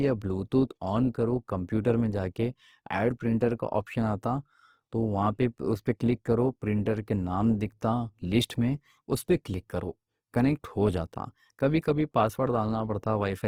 یا بلوٹوتھ آن کرو۔ کمپیوٹر میں جا کے ایڈ پرنٹر کا آپشن آتا، تو وہاں پہ اس پہ کلک کرو۔ پرنٹر کا نام لسٹ میں دکھتا، اس پہ کلک کرو۔ کبھی کبھی پاسورڈ ڈالنا پڑتا وائی